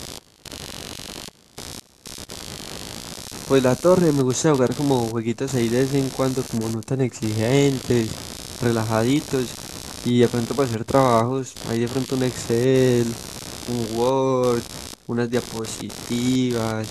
Pues la torre me gusta jugar como jueguitos ahí de vez en cuando, como no tan exigentes, relajaditos, y de pronto para hacer trabajos, ahí de pronto un Excel, un Word, unas diapositivas,